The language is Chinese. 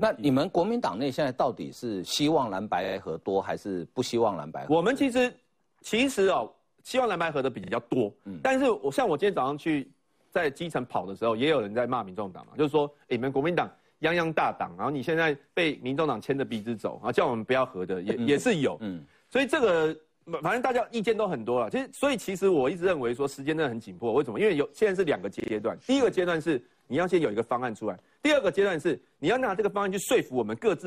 那你们国民党内现在到底是希望蓝白合多，还是不希望蓝白合？我们其实。其实哦，希望蓝白合的比较多，嗯，但是我像我今天早上去在基层跑的时候，也有人在骂民众党嘛，就是说你们国民党泱泱大党，然后你现在被民众党牵着鼻子走，啊，叫我们不要合的也也是有，嗯，所以这个反正大家意见都很多了，其实所以其实我一直认为说时间真的很紧迫，为什么？因为有现在是两个阶段，第一个阶段是你要先有一个方案出来，第二个阶段是你要拿这个方案去说服我们各自